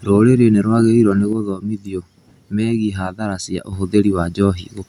Rũrĩrĩ nĩrwagĩrĩirwo nĩ gũthomithio megiĩ hathara cia ũhũthĩri wa njohi